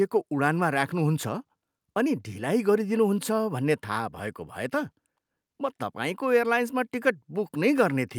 उडानमा राख्नुहुन्छ अनि ढिलाइ गरिदिनुहुन्छ भन्ने थाहा भएको भए त म तपाईँको एयरलाइन्समा टिकट बुक नै गर्ने